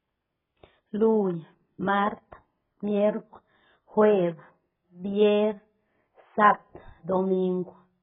Luñ, mart, mierk, jueb, vier, saab, domiug.